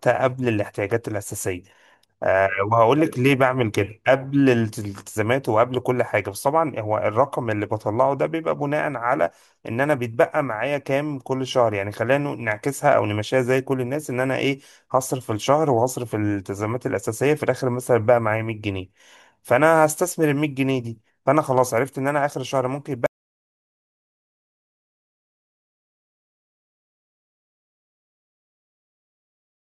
قبل الاحتياجات الاساسيه آه، وهقول لك ليه بعمل كده قبل الالتزامات وقبل كل حاجه بس طبعا هو الرقم اللي بطلعه ده بيبقى بناء على ان انا بيتبقى معايا كام كل شهر يعني خلينا نعكسها او نمشيها زي كل الناس ان انا ايه هصرف الشهر وهصرف الالتزامات الاساسيه في الاخر مثلا بقى معايا 100 جنيه فانا هستثمر ال 100 جنيه دي فانا خلاص عرفت ان انا اخر الشهر ممكن يبقى